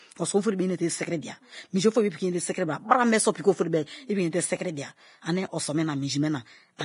oson ofori be̱e̱ i̱ inate ye sikiri bia, bra me so piki oforibe i piki inate ye sikiribia ane oson me, na minji me na ani